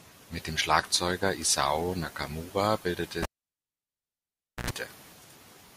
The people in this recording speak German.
Mit dem Schlagzeuger Isao Nakamura bildet sie "Konflikte".